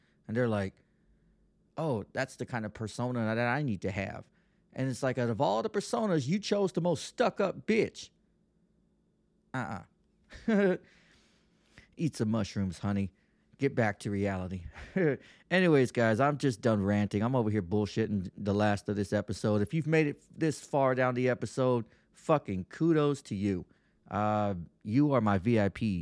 and they're like, "Oh, that's the kind of persona that I need to have." And it's like out of all the personas, you chose the most stuck up bitch. Uh-uh. Eat some mushrooms, honey. Get back to reality. Anyways, guys, I'm just done ranting. I'm over here bullshitting the last of this episode. If you've made it this far down the episode, fucking kudos to you. Uh, you are my VIP